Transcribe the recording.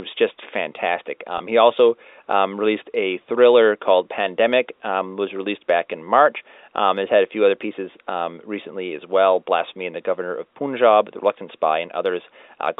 was just fantastic. Um, he also um, released a thriller called Pandemic, um, was released back in March. Um, has had a few other pieces um, recently as well Blasphemy and the Governor of Punjab, The Reluctant Spy, and others. Uh,